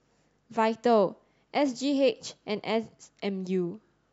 VITAL S G H and S M U